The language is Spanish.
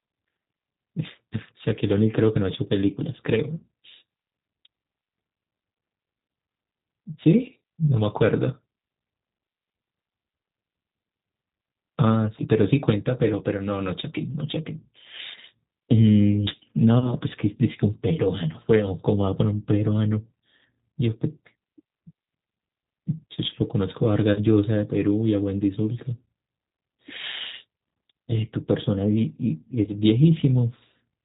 Shaquille O'Neal creo que no ha hecho películas, creo. ¿Sí? No me acuerdo. Ah, sí, pero sí cuenta, pero, pero no, no Shaquille, no Shaquille. Mm, no, pues que es dice un peruano, fue oh, ¿cómo va por un peruano? Yo, pe- yo solo conozco a Vargas Llosa de Perú y a Wendy Zulka. eh, tu persona y, y- y es viejísimo,